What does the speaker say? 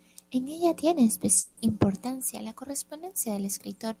en ella tiene especial importancia la correspondencia del escritor